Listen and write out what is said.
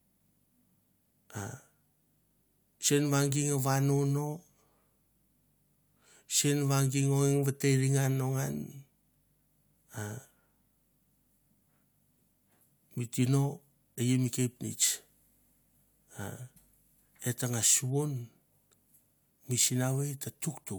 a sen va gi nga vano no, sen va gi ang veteri nga no ngan a mi tino e i mi kepnets a et tangas suvon mi sinavei ta tuktuk